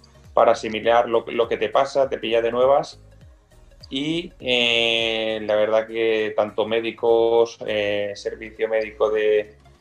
para asimilar lo, que te pasa, te pilla de nuevas. Y eh, la verdad que tanto médicos, servicio médico de,